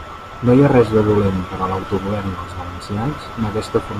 No hi ha res de dolent per a l'autogovern dels valencians en aquesta